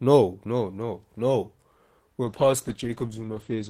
No, no, no, no. We're past the Jacob Zuma phase